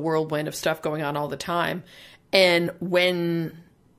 whirlwind of stuff going on all the time and when